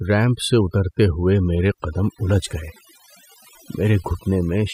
Ramp سے اترتے ہوئے میرے قدم الجھ گئے۔ میرے گھٹنے میں